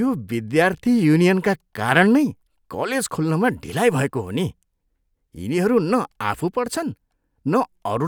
यो विद्यार्थी युनियनका कारण नै कलेज खुल्नमा ढिलाइ भएको हो नि। यिनीहरू न आफू पढ्छन्, न अरूलाई